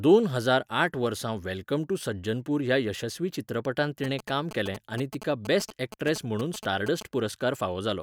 दोन हजार आठ वर्सा वॅलकम टू सज्जनपूर ह्या यशस्वी चित्रपटांत तिणें काम केलें आनी तिका बॅस्ट ऍक्ट्रॅस म्हणून स्टारडस्ट पुरस्कार फावो जालो.